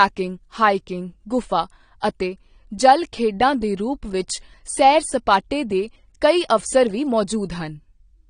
Trekking, hiking, ਗੁਫਾ ਅਤੇ ਜਲ ਖੇਡਾਂ ਦੇ ਰੂਪ ਵਿੱਚ ਸੈਰ ਸਪਾਟੇ ਦੇ ਕਈ ਅਵਸਰ ਵੀ ਮੌਜੂਦ ਹਨ।